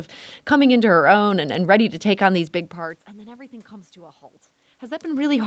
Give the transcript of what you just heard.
coming into her own and, and ready to take on these big parts, and then everything comes to a halt. Has that been really